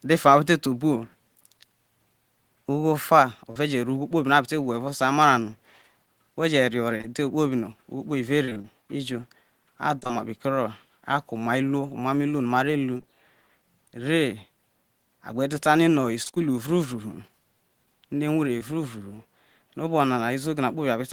edeja we te to obu wo. Ugho ofa ove je re ugho kpobi no ate wo se owe evao oku amara no we je re ore no ugho kpobi rere no ijo adaome kpekero a ko omai iluo omamo iluo no mare lu re ogbe du ta ni no isukulu uvruvru hu eno eware̱ uuruvru wu, obo̱ nana izoge na kpoli be ta